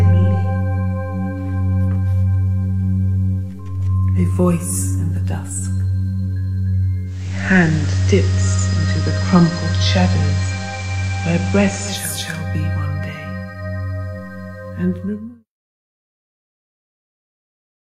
me. A voice in the dusk. A hand dips into the crumpled shadows where breasts shall be one day, and removes a tiny kicking